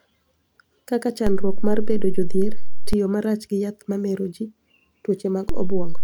Kaka chandruok mar bedo jodhier, tiyo marach gi yath ma mero ji, tuoche mag obwongo,